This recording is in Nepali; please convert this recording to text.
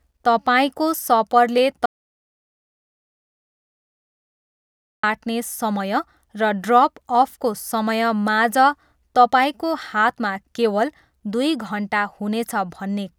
तपाईँको सपरले साट्ने समय र ड्रप अफको समय माझ तपाईँको हातमा केवल दुई घन्टा हुनेछ भन्ने